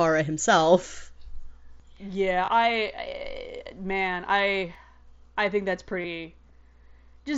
himself. Yeah, I, I man, I I think that's pretty just